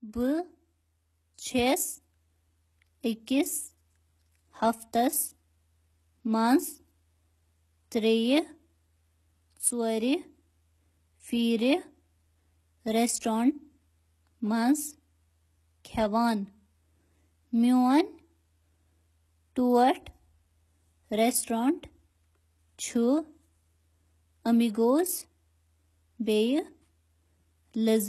بہٕ چھُس ہفتَس منٛز واریٛاہ لَٹہِ کھٮ۪وان تہٕ میٲنۍ پسنٛدیٖدٕ رٮ۪سٹرٛورَنٛٹ چھِ ممی مہربٲنی کٔرِتھ ، آب آبشار تہٕ